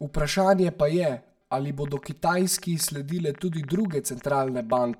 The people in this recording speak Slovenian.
Vprašanje pa je, ali bodo Kitajski sledile tudi druge centralne banke?